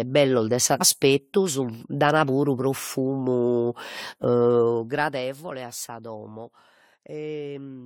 bellos de sa aspettu, su dan puru profumu gradevole a sa domo e